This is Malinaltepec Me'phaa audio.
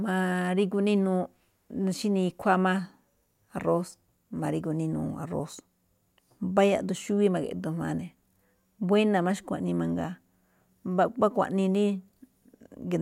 ma̱ari̱gu ná inuu xí nikhuáa máꞌ arrós, ma̱rigu ne̱ ná inuu arrós. Mbá yaꞌduun xúwí ma̱gi̱ꞌdoo jma̱á ne̱ buéna̱ máꞌ xkuaꞌnii mangaa, mbá xkuaꞌnii rí